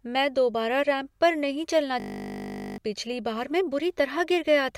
मैं दोबारा रैंप पर नहीं चलना पिछली बार मैं बुरी तरह गिर गया